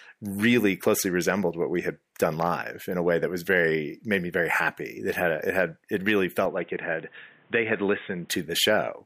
really closely resembled what we had done live in a way that was very made me very happy. It had a, it had it really felt like it had they had listened to the show